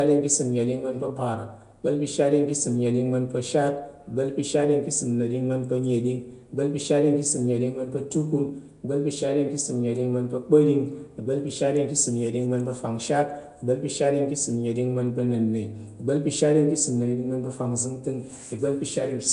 shatɗing ká̱ ìsəm nnəɗing ama̱n pa̱ apar, ìgba̱l pa̱ shatɗing ká̱ ìsəm nnəɗing ama̱n ashatding ìgba̱l pa̱ shatɗing ká̱ ìsəm nnəɗing aman pa̱ tukun, ìgba̱l pa̱ shatɗing ká̱ ìsəm nnəɗing ama̱n pa̱ kpa̱ɗing, ìgba̱l pa̱ shatɗing ká̱ ìsəm nnəɗing ama̱n pa̱ fangshat, ìgba̱l pa̱ shatɗing ká̱ ìsəm nnəɗing ama̱n pa̱ na̱nnìgba̱l pa̱ shatɗing ká̱ ìsəm nnəɗing ama̱n pa̱ fangzəngtəng, ìgba̱l pa̱ shatɗing ká̱